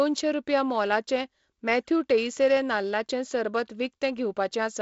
दोनशे रुपया मोलाचें मॅथ्यू टेइसेरे नाल्लाचें सरबत विकतें घेवपाचें आसा